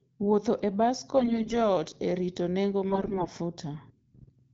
Wuotho e bas konyo joot e rito nengo mar mafuta.